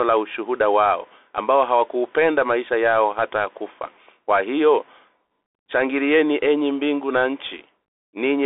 la ushuhuda wao ambao hawakuupenda maisha yao hata kufa kwa hiyo shangilieni enyi mbingu na nchi ninyi